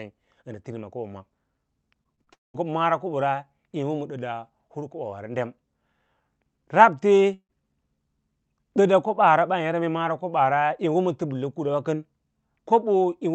noə tinima kobo ma kobo ma mara kobo rai yin wo ma dəta hur kobaa ɗen rabte dəre’a kobo ta bam yar mee mara kobasra yín woma təblə kadawa kən, kobo yín